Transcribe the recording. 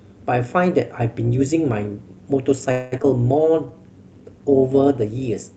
but I find that I've been using my motorcycle more over the years